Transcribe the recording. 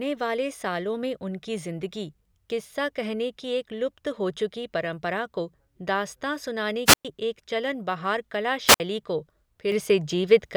वाले सालों में उनकी ज़िंदगी, किस्सा कहने की एक लुप्त हो चुकी परम्परा को, दास्ताँ सुनाने की एक चलन बहार कला शैली को, फिर से जीवित